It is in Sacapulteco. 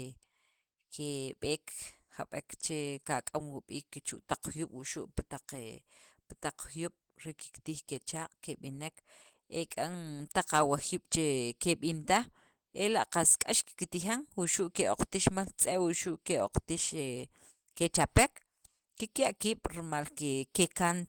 keb'eek jab'ek che'el kak'am wii' b'iik chu taq juyob', pi taq juyob' re kiktij kechaq' keb'in taj ela' qas k'ax kiktijan wuxu' ke'oqtix rimal tz'e' wuxu' ke'oqtaxek kechapek kikya' kiib' rimal kekan